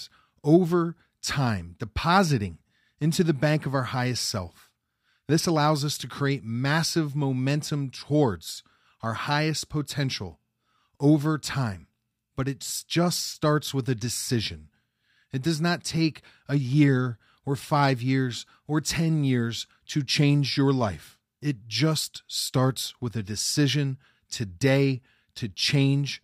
over time, depositing into the bank of our highest self. This allows us to create massive momentum towards our highest potential over time. But it just starts with a decision. It does not take a year or five years or 10 years to change your life. It just starts with a decision today to change